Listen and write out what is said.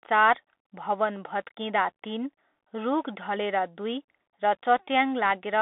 चार, भवन भत्किँदा तिन, रुख ढलेर दुई र चट्याङ लागेर